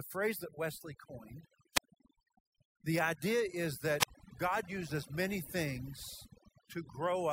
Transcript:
phrase that Wesley coined. The idea is that God uses many things to grow